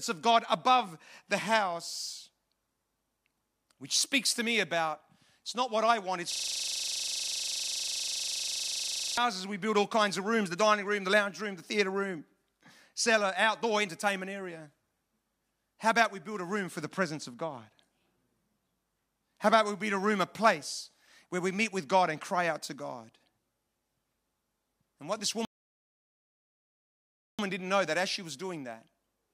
of God above the house, which speaks to me about it's not what I want, it's houses, we build all kinds of rooms the dining room, the lounge room, the theater room, cellar, outdoor entertainment area. How about we build a room for the presence of God? How about we be a room, a place where we meet with God and cry out to God? And what this woman didn't know that as she was doing that,